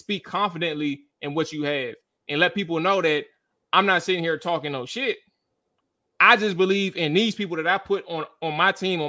speak confidently in what you have, and let people know that I'm not sitting here talking no shit. I just believe in these people that I put on on my team, on